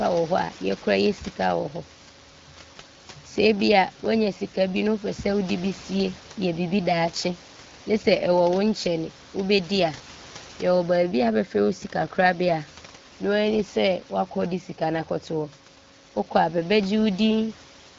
wɔ hɔ a yɛkora yɛ sika wɔ hɔ. Sɛ ebia woanya sika bi ne wopɛ sɛ wode bi sie yɛ bibi daakye a, ne sɛ ɔwɔ wo nkyɛn wobɛdi a, yɛwɔ baabi a bɛfrɛ hɔ sikakorabea a noaa di sɛ woakɔ de sika no akɔto hɔ. Wokɔ a bɛbɛgye wo din,